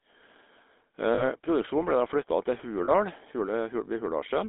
Produksjonen ble da flytta til Hurdal, hule hul ved Hurdalssjøen.